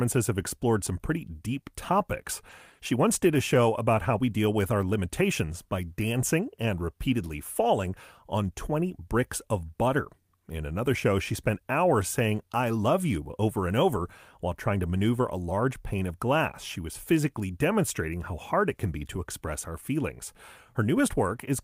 have explored some pretty deep topics. She once did a show about how we deal with our limitations by dancing and repeatedly falling on 20 bricks of butter. In another show, she spent hours saying, I love you, over and over, while trying to maneuver a large pane of glass. She was physically demonstrating how hard it can be to express our feelings. Her newest work is